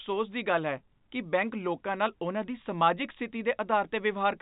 ਅਫ਼ਸੋਸ ਦੀ ਗੱਲ ਹੈ ਕਿ ਬੈਂਕ ਲੋਕਾਂ ਨਾਲ ਉਹਨਾਂ ਦੀ ਸਮਾਜਿਕ ਸਥਿਤੀ ਦੇ ਅਧਾਰ 'ਤੇ ਵਿਵਹਾਰ